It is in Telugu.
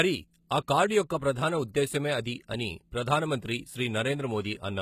మరి ఆ కార్డు యొక్క ప్రధాన ఉద్దేశ్యమే అది అని ప్రధాన మంత్రి శ్రీ నరేంద్ర మోదీ